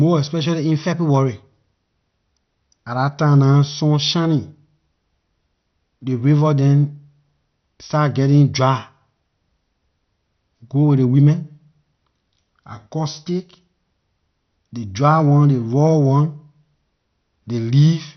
most especially in february, at dah time nah sun shinning, dey river dem start getting dry. Go with ley women I cut stick the dry one the raw one the leaf